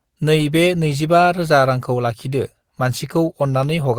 नै बे नैजिबा रोजा रांखौ लाखिदो मानसिखौ अन्नानै